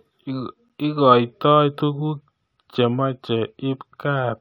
Igoitoi tuguk chemeche iip gaa